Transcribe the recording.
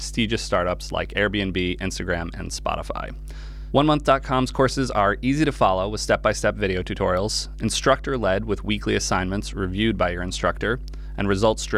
prestigious startups like Airbnb, Instagram, and Spotify. OneMonth.com's courses are easy to follow with step by step video tutorials, instructor led with weekly assignments reviewed by your instructor and results